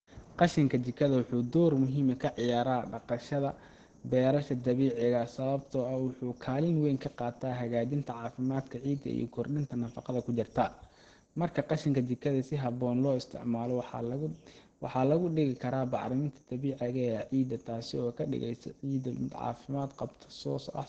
Qashinka jikada wuxuu door muhiim ah ka ciyaaraa dhaqamada beerashada dabiiciga ah, sababtoo ah wuxuu kaalin weyn ka qaataa hagaajinta caafimaadka ciidda iyo kordhinta nafaqada ku jirta. Marka qashinka jikada si habboon loo isticmaalo, waxaa laga dhigi karaa bacriminta dabiiciga ah ee ciidda, taas oo ka dhigaysa ciidda mid caafimaad qabta oo